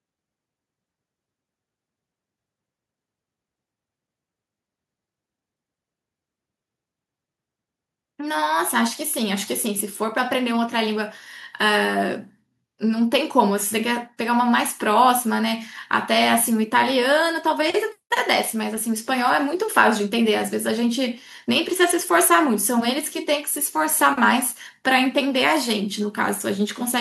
Nossa, acho que sim, acho que sim. Se for para aprender uma outra língua. Não tem como, se você quer pegar uma mais próxima, né? Até assim, o italiano talvez até desce, mas assim, o espanhol é muito fácil de entender. Às vezes a gente nem precisa se esforçar muito, são eles que têm que se esforçar mais para entender a gente. No caso, a gente consegue